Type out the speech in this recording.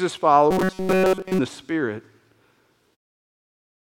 followers live in the Spirit.